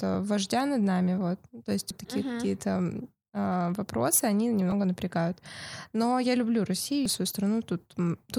вождя над нами, вот. То есть вот такие uh-huh. какие-то э, вопросы, они немного напрягают. Но я люблю Россию, свою страну, тут,